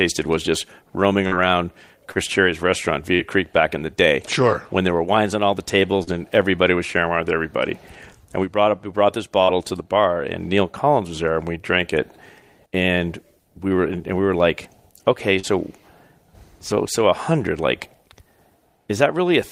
tasted was just roaming around Chris Cherry's restaurant Villa Creek back in the day. Sure. When there were wines on all the tables and everybody was sharing wine with everybody. And we brought up we brought this bottle to the bar and Neil Collins was there and we drank it and we were and we were like, okay, so so so a hundred like is that really a